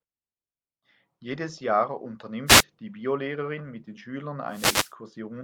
Jedes Jahr unternimmt die Biolehrerin mit den Schülern eine Exkursion